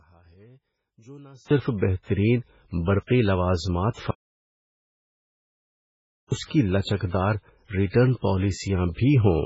رہا ہے جو نہ صرف بہترین برقی لوازمات اس کی لچکدار ریٹرن پالیسیاں بھی ہوں۔